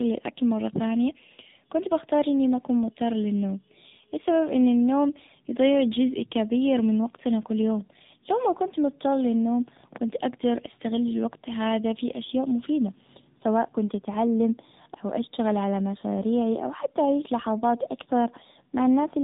للاكل مرة ثانية كنت بختار اني ما اكون مضطر للنوم السبب ان النوم يضيع جزء كبير من وقتنا كل يوم لو ما كنت مضطر للنوم كنت اقدر استغل الوقت هذا في اشياء مفيدة سواء كنت اتعلم او أشتغل على مشاريعي او حتى أعيش لحظات اكثر مع الناس اللي